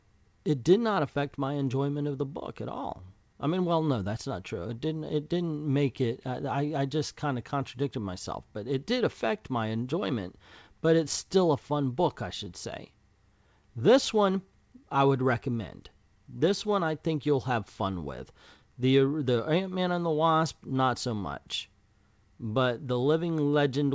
it did not affect my enjoyment of the book at all. I mean, well, no, that's not true. It didn't. It didn't make it. I I just kind of contradicted myself, but it did affect my enjoyment. But it's still a fun book, I should say. This one I would recommend. This one I think you'll have fun with. The the Ant Man and the Wasp, not so much. But the Living Legend